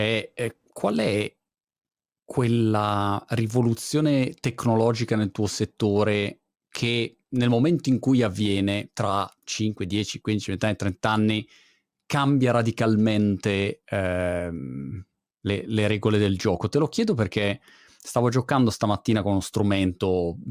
c'è, eh, qual è quella rivoluzione tecnologica nel tuo settore che nel momento in cui avviene tra 5, 10, 15, 20 anni, 30 anni, cambia radicalmente ehm, le, le, regole del gioco. Te lo chiedo perché stavo giocando stamattina con uno strumento